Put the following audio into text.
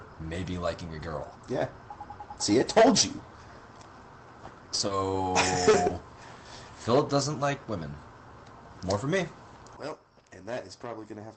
maybe liking a girl. Yeah. See, I told you. So Philip doesn't like women. More for me. Well, and that is probably going to have